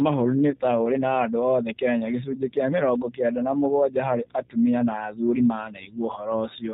mahũri nĩ ta ũrĩ na andũ othe kenya gĩcunjĩ kĩa mĩrongo kenda na mũgwanja harĩ atumia na athuri manaigua ũhoro ũcio